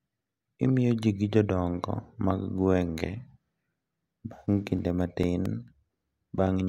Imiyogi gi jodongo mag gwenge bang’ kinde matin bang’